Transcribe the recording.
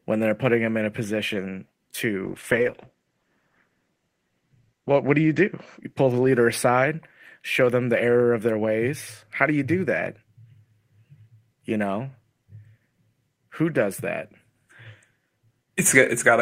when they're putting them in a position to fail. What, what do you do? You pull the leader aside, show them the error of their ways. How do you do that? You know, who does that? got it's got to